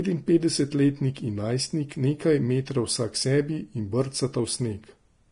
devetinpetdesetletnik in najstnik, nekaj metrov vsaksebi, in brcata v sneg.